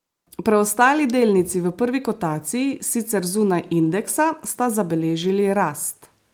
Preostali delnici v prvi kotaciji, sicer zunaj indeksa, sta zabeležili rast.